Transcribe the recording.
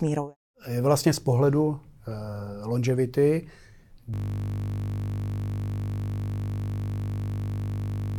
Je Vlastně z pohledu longevity